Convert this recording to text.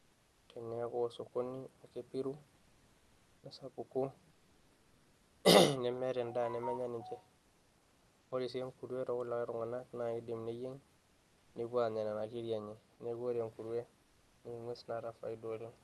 teniaku osokoni amu kepiru nesapuku nemeeta endaa nemenya ninche ore sii enkurue tookulikay tuing'anak naa kidim neyieng nepuo aanya nena kiri enye neeku ore enkurue naa eng'ues naata faida oleng.